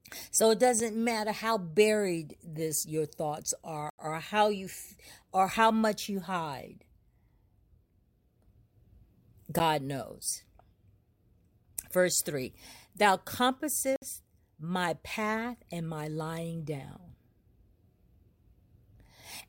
So it doesn't matter how buried this your thoughts are or how you or how much you hide. God knows. Verse 3. Thou compassest my path and my lying down